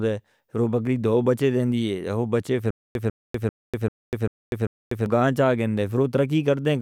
دے، پھر وہ بکری دو بچے دے دی ہے۔ دو بچے پھر گاں چاغندے، پھر وہ ترقی کر دیں